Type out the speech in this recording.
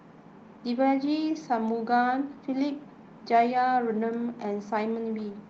Devagi Sanmugam Philip Jeyaretnam and Simon Wee